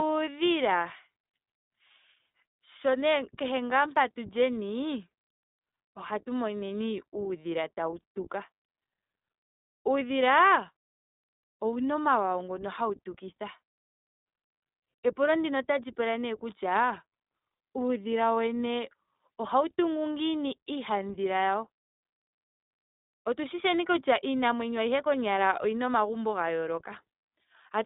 Uudhila. sho nee- kehe ngaa mpa tu lyeni ohatu moneni uudhila. Uudhila ouna omawawa ngoka hau tukitha. Epulo ndika otali pula nee kutya uudhila wo wene ohau tungu ngiini iihadhila yawo? Otushishi kutya iinamwenyo ayihe oyina omagumbo ga yooloka. Ohatu